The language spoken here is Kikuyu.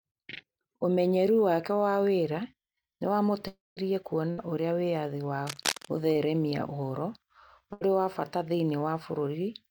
Ũmenyeru wake wa wĩra nĩ wamũteithirie kuona ũrĩa wĩyathi wa gũtheremia ũhoro ũrĩ wa bata thĩinĩ wa bũrũri